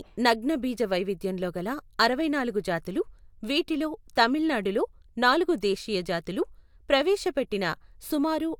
నగ్నబీజ వైవిధ్యంలో గల అరవైనాలుగు జాతులు, వీటిలో తమిళనాడులో నాలుగు దేశీయ జాతులు, ప్రవేశపెట్టిన సుమారు